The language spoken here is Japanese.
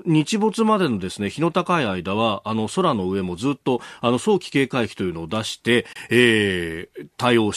日没までのですね、日の高い間は、あの空の上もずっとあの早期警戒機というのを出して、えー、対応し